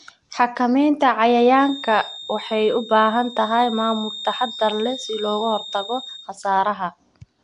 Xakamaynta cayayaanka waxay u baahan tahay maamul taxadar leh si looga hortago khasaaraha.